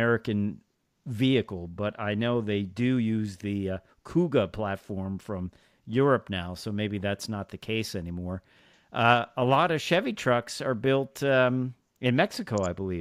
American vehicle, but I know they do use the uh, Kuga platform from Europe now, so maybe that's not the case anymore. Uh, a lot of Chevy trucks are built um, in Mexico, I believe,